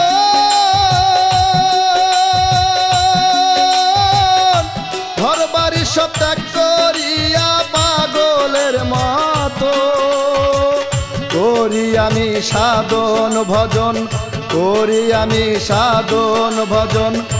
সাধন ভজন করি আমি সাধন ভজন